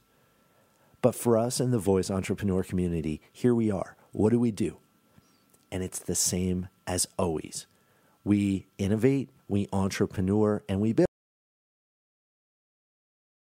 But for us in the voice entrepreneur community, here we are. What do we do? And it's the same as always. We innovate, we entrepreneur, and we build.